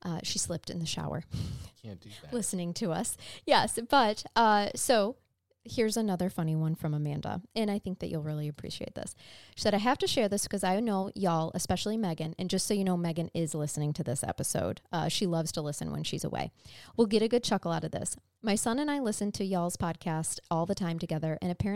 Uh, she slipped in the shower. Can't do that. Listening to us. Yes, but uh, so here's another funny one from Amanda, and I think that you'll really appreciate this. She said, I have to share this because I know y'all, especially Megan, and just so you know, Megan is listening to this episode. Uh, she loves to listen when she's away. We'll get a good chuckle out of this. My son and I listen to y'all's podcast all the time together, and apparently